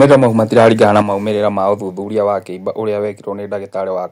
Moimĩrĩra mau matiraringa na moimĩrĩra ma ũthuthuria wa kĩimba ũrĩa wekirũo nĩ ndagĩtari wa